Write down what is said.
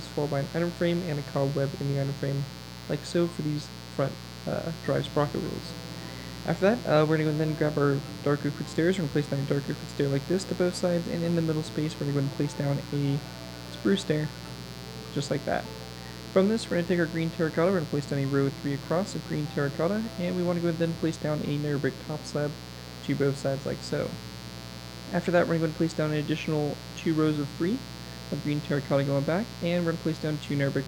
followed by an item frame and a cobweb in the item frame, like so for these front uh, drive sprocket wheels. After that, uh, we're going to then grab our dark oak wood stairs. We're going to place down a dark oak wood stair like this to both sides, and in the middle space, we're going to go and place down a spruce stair, just like that. From this, we're going to take our green terracotta, we're going to place down a row 3 across of green terracotta, and we want to go and then place down a nether brick top slab to both sides like so. After that, we're going to place down an additional two rows of three of green terracotta going back, and we're going to place down two nether brick